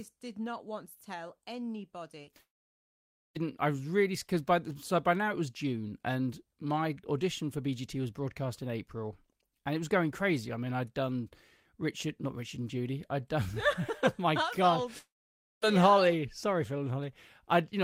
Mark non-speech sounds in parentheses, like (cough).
just did not want to tell anybody, didn't. I was really because by so by now it was June, and my audition for BGT was broadcast in April, and it was going crazy. I mean, I'd done Richard, not Richard and Judy. I'd done. (laughs) (laughs) my God, and yeah. Holly. Sorry, Phil and Holly. I'd you know